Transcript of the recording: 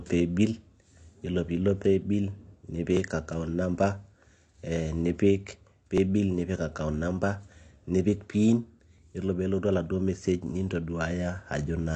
paybill nipik account number nipik pin yiolo peelotu oladuo message nintoduaya ajo naa